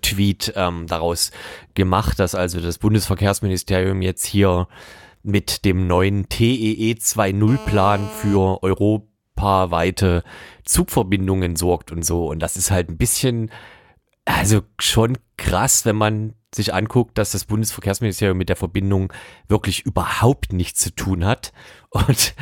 Werbetweet ähm, daraus gemacht, dass also das Bundesverkehrsministerium jetzt hier mit dem neuen TEE 2.0-Plan e für europaweite Zugverbindungen sorgt und so. Und das ist halt ein bisschen also schon krass, wenn man sich anguckt, dass das Bundesverkehrsministerium mit der Verbindung wirklich überhaupt nichts zu tun hat. Und